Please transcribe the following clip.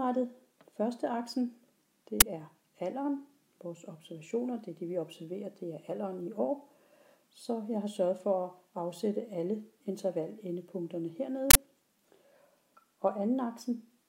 indrettet første aksen, det er alderen, vores observationer, det er det vi observerer, det er alderen i år. Så jeg har sørget for at afsætte alle intervalendepunkterne hernede, og anden aksen,